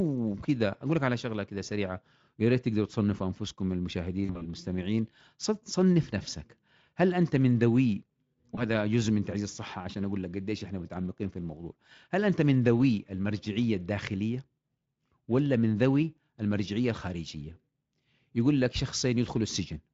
كذا أقول لك على شغلة كذا سريعة يا ريت تقدروا تصنفوا أنفسكم المشاهدين والمستمعين صنف نفسك هل أنت من ذوي وهذا جزء من تعزيز الصحة عشان أقول لك قديش إحنا متعمقين في الموضوع هل أنت من ذوي المرجعية الداخلية ولا من ذوي المرجعية الخارجية يقول لك شخصين يدخلوا السجن